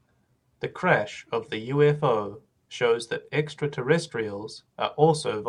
The crash of the UFO shows that extraterrestrials are also